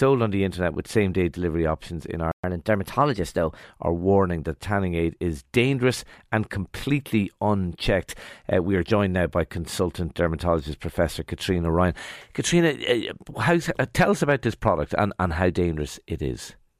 sold on the internet with same day delivery options in Ireland. Dermatologists, though, are warning that tanning aid is dangerous and completely unchecked. Uh, we are joined now by consultant dermatologist Professor Caitriona Ryan. Caitriona, uh, uh tell us about this product and, and how dangerous it is.